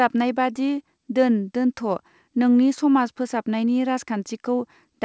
बोराबनायबादि दोन दोनथ' नोंनि समाज फोसाबनायनि राजखान्थिखौ